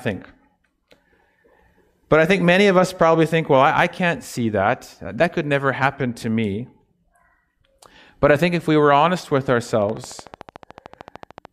think. But I think many of us probably think, well, I, I can't see that. That could never happen to me. But I think if we were honest with ourselves,